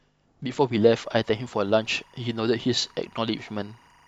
before we left I thanked him for lunch he nodded his acknowledgement